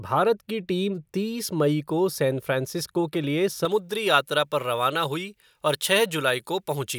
भारत की टीम तीस मई को सैन फ़्रांसिस्को के लिए समुद्री यात्रा पर रवाना हुई और छः जुलाई को पहुंची।